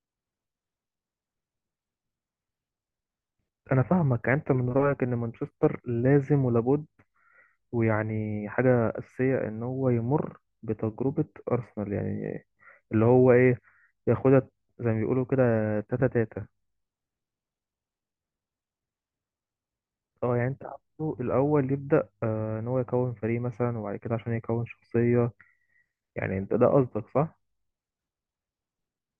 انا فاهمك يعني انت من رأيك ان مانشستر لازم ولابد ويعني حاجة أساسية ان هو يمر بتجربة أرسنال يعني اللي هو ايه ياخدها زي ما بيقولوا كده تاتا تاتا اه يعني انت عاوزه الاول يبدأ آه ان هو يكون فريق مثلا وبعد كده عشان يكون شخصية يعني انت ده قصدك صح